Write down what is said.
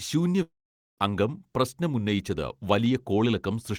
ശൂന്യവേളയിൽ അംഗം പ്രശ്നം ഉന്നയിച്ചത് വലിയ കോളിളക്കം